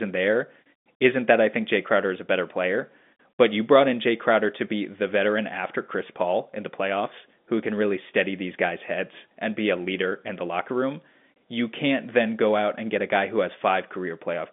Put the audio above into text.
there isn't that I think Jae Crowder is a better player, but you brought in Jae Crowder to be the veteran after Chris Paul in the playoffs, who can really steady these guys' heads and be a leader in the locker room. You can't then go out and get a guy who has five career playoff